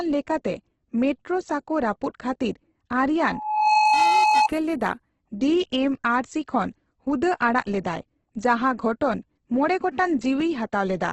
ᱞᱮᱠᱟᱛᱮ ᱢᱮᱴᱨᱳ ᱥᱟᱠᱚ ᱨᱟᱹᱯᱩᱫ ᱠᱷᱟᱹᱛᱤᱨ ᱟᱹᱨᱤᱭᱟᱱ ᱠᱟᱹᱭᱮ ᱥᱤᱠᱟᱨ ᱞᱮᱫᱟ ᱰᱤ ᱮᱢ ᱟᱨ ᱥᱤ ᱠᱷᱚᱱ ᱦᱩᱫᱟᱹ ᱟᱲᱟᱜ ᱞᱮᱫᱟᱭ, ᱡᱟᱦᱟ ᱜᱷᱚᱴᱚᱱ ᱢᱚᱬᱮ ᱜᱚᱴᱟᱝ ᱡᱤᱣᱤᱭ ᱦᱟᱛᱟᱣ ᱞᱮᱫᱟ᱾